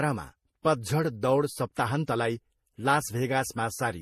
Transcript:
अठारमा पतझड दौड सप्ताहन्तलाई लास भेगासमा सारियो।